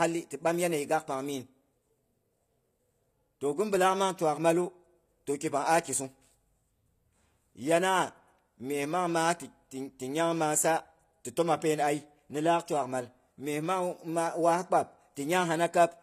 hali ti 2am yanayi gaak pangha min. Toh giri bi laak nang twaak malk, toh ki pang a kisung. Yanagha mye mang maa ti nyang maasa ti toma pen ai ni laak twaak mal. Mye mang waa kpab ti nyang hina kab